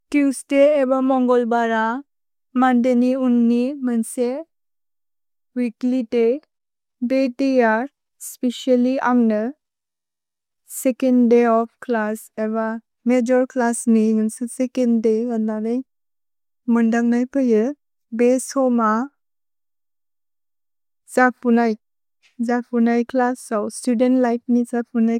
Tuesday एव मोन्गोल् बर मन्देनि उन्नि मन्से वीक्ल्य् दय्। भे दय् आर् स्पेचिअल्ल्य् आन्ग्ने सेचोन्द् दय् ओफ् च्लस्स् एव मजोर् च्लस्स् ने। सेचोन्द् दय् गन्ध रे। मोन्दन्ग् नैप् प्रए बे सो म जपु नैक्। जपु नैक् च्लस्स् अव् स्तुदेन्त् लिफे ने जपु नैक्